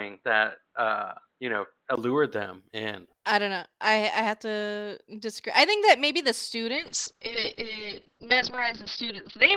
that uh, you know allured them in. I don't know. I I have to disagree. I think that maybe the students it, it it mesmerized the students. They